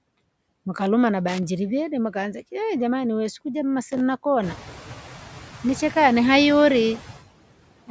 mukalumana banjili vyedema kaanze ki jamani wesu kujema sina kona, nichekane nihaiyuli